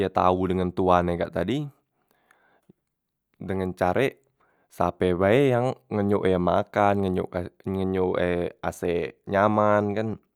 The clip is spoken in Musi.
tau dengan tuan e kak tadi, dengen carek sape bae yang ngenyuk ye makan, ngenyuk ka ngenyuk e asek nyaman kan.